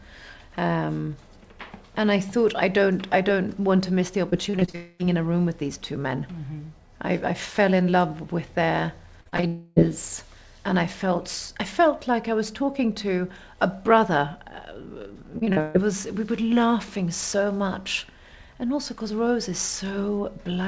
Um, and I thought I don't I don't want to miss the opportunity being in a room with these two men. Mm-hmm. I, I fell in love with their ideas, and I felt I felt like I was talking to a brother. Uh, you know, it was we were laughing so much and also because Rose is so bloody